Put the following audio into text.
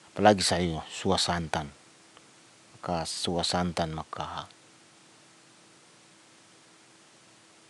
apa lagi sayu sua santan, maka sua santan maka